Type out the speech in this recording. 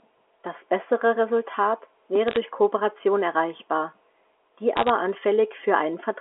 Das bessere Resultat wäre durch Kooperation erreichbar, die aber anfällig für einen